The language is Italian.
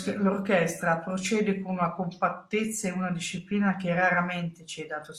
L'orchestra procede con una compattezza e una disciplina, che raramente ci è dato